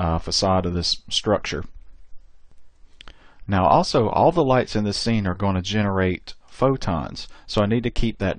uh, facade of this structure. Now also all the lights in this scene are going to generate photons so I need to keep that